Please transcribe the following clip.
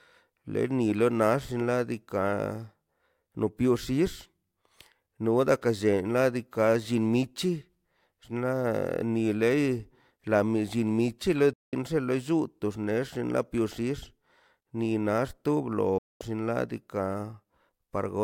le ni le nax no piox xix no de kan llei lai diikaꞌ llimichi xnaꞌ di le la milli micho lo nix lluto next xinlato bxix ni nax to blo xinladika par